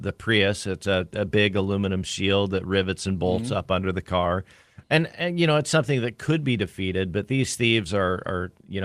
the Prius. It's a, a big aluminum shield that rivets and bolts mm-hmm. up under the car. And, and, you know, it's something that could be defeated, but these thieves are, are you